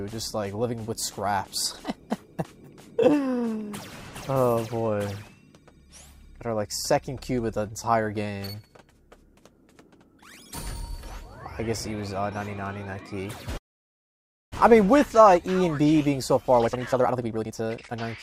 Just like living with scraps. Oh boy. Got our like second cube of the entire game. I guess he was uh, 99 in that key. I mean, with uh, E and B being so far away from each other, I don't think we really need to 99 uh,